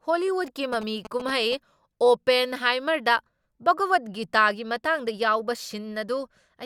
ꯍꯣꯂꯤꯋꯨꯗꯀꯤ ꯃꯃꯤ ꯀꯨꯝꯍꯩ "ꯑꯣꯄꯦꯟꯍꯥꯏꯃꯔ"ꯗ ꯚꯒꯋꯗ ꯒꯤꯇꯥꯒꯤ ꯃꯇꯥꯡꯗ ꯌꯥꯎꯕ ꯁꯤꯟ ꯑꯗꯨ